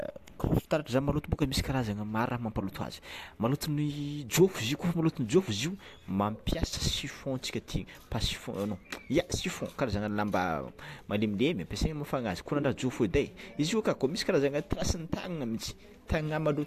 Fitaratra zany molo tokony misy karazagna maro mampaloto azy maloton'ny jôfo izy io maloton'ny jôfo izy io mampiasa chiffon antsika ty passe ia chiffon karazagna lamba malemilemy ampiasaigny hamafana azy ko nagna jôfo edy e, zio ka koa misy karazagna trasin'ny tangnagna tangagnanao maloto